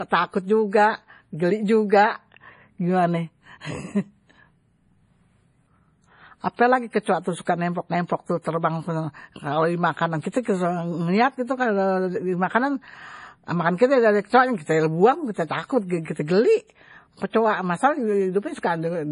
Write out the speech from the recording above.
takut juga, gelik juga, gimane, apalagi kecoa tu suka nempok-nempok, terbang. Kalau di makanan, kite selalu ngelihat gtu. Kalau di makanan, makanan kite ada kecoa yang kite buang, kite takut, kite gelik. Kecewa masalah hidupnya suka